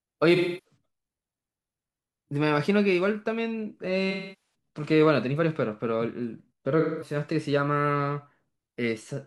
Oye, me imagino que igual también, eh, porque bueno, tenéis varios perros, pero el, el perro mencionaste que se llama eh, Sa-